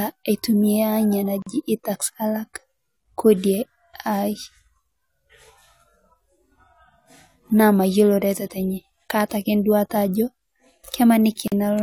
aitumia inia najii Itax alak kodii aai naa mayeloo retetoo enyee kaata akee nduata ajo kemanikii nalo